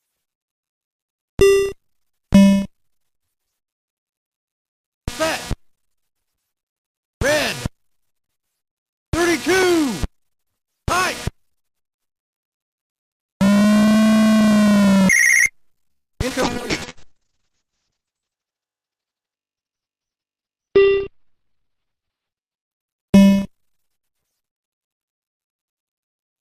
32. Mike. Incomplete.